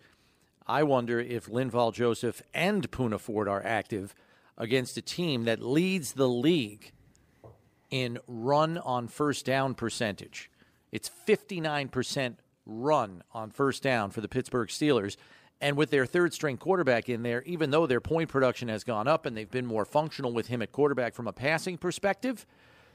I wonder if Linval Joseph and Poona Ford are active against a team that leads the league in run on first down percentage. It's 59% run on first down for the Pittsburgh Steelers. And with their third string quarterback in there, even though their point production has gone up and they've been more functional with him at quarterback from a passing perspective,